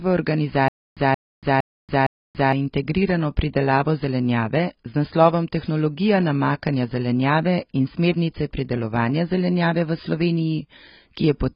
v organizaciji integrirano pridelavo zelenjave z naslovom Tehnologija namakanja zelenjave in smernice pridelovanja zelenjave v Sloveniji, ki je